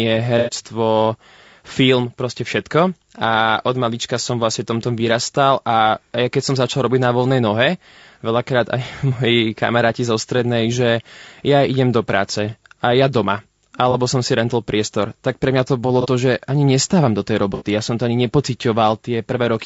herectvo, film, proste všetko. A od malička som vlastne tomto vyrastal a ja keď som začal robiť na voľnej nohe, veľakrát aj moji kamaráti zo strednej, že ja idem do práce a ja doma alebo som si rental priestor, tak pre mňa to bolo to, že ani nestávam do tej roboty. Ja som to ani nepociťoval tie prvé roky